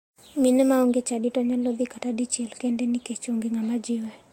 Mine ma onge e chadi to nyalo dhi kata dichiel kende nikech onge ng'ama jiwe.